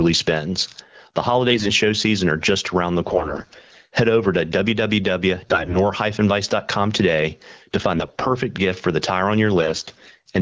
spins. The holidays and show season are just around the corner. Head over to www.norvise.com today to find the perfect gift for the tire on your list and